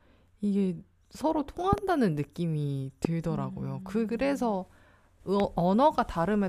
이게 서로 통한다는 느낌이 들더라고요. 음. 그래서 어, 언어가 다름에도